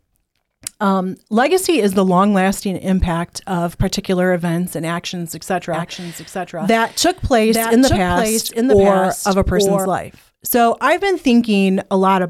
Um, legacy is the long-lasting impact of particular events and actions, etc., that took place in the past or of a person's life. So I've been thinking a lot